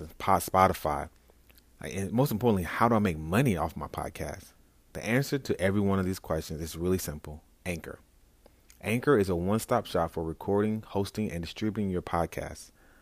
and Spotify? And most importantly, how do I make money off my podcast? The answer to every one of these questions is really simple Anchor. Anchor is a one stop shop for recording, hosting, and distributing your podcasts.